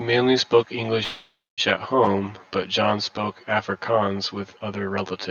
mainly spoke English at home, but John spoke Afrikaans with other relatives.